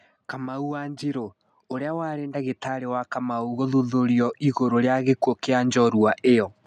Kamau Wanjiru: ũrĩa warĩ ndagĩtarĩ wa Kamau gũthuthurio ĩgũrũ rĩa gĩkuũ kĩa njorua ĩyo.